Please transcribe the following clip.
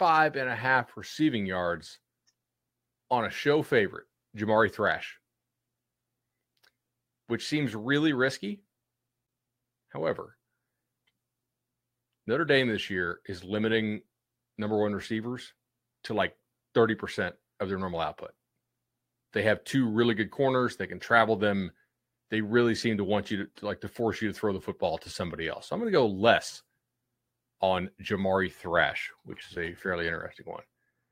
and a half receiving yards on a show favorite, Jamari Thrash which seems really risky. However, Notre Dame this year is limiting number one receivers to like 30% of their normal output. They have two really good corners, they can travel them. They really seem to want you to, to like to force you to throw the football to somebody else. So I'm going to go less on Jamari Thrash, which is a fairly interesting one.